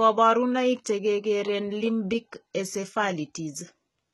kaborunoik chekekereen limbic encephalitis